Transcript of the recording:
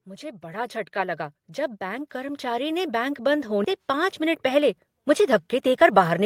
मुझे बड़ा झटका लगा जब बैंक कर्मचारी ने बैंक बंद होने से पाँच मिनट पहले मुझे धक्के देकर बाहर